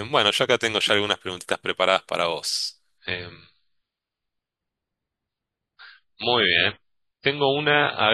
bueno, yo acá tengo ya algunas preguntitas preparadas para vos. Em, muy bien. Tengo una, a